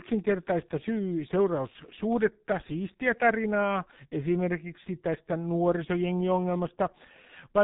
yksinkertaista syy-seuraussuhdetta, siistiä tarinaa esimerkiksi tästä nuorisojengiongelmasta, vai